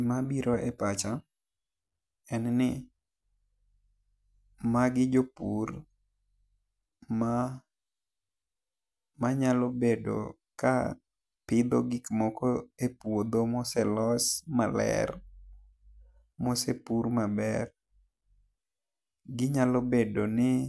ma biro e pacha en ni ma gi jopur ma nyalo bedo ka pidho gik moko e puodho ma oselos ma ber ma osepur ma ber. Gi nyalo bedo ni